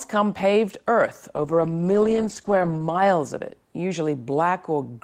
come paved earth, over a million square miles of it, usually black or